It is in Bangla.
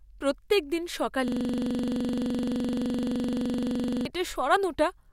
প্রত্যেকদিন সকালে কেটে সরানোটা